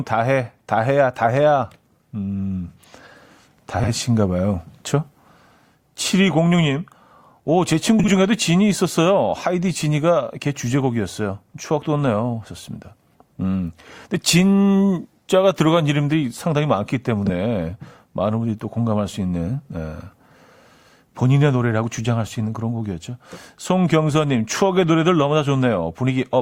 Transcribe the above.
다해, 다해야, 다해야. 음, 다혜씨인가 봐요. 그쵸? 7206님. 오, 제 친구 중에도 진이 있었어요. 하이디 진이가 걔 주제곡이었어요. 추억 도없네요 좋습니다. 음. 근데 진자가 들어간 이름들이 상당히 많기 때문에 많은 분들이 또 공감할 수 있는, 예. 본인의 노래라고 주장할 수 있는 그런 곡이었죠. 송경선님, 추억의 노래들 너무나 좋네요. 분위기 업,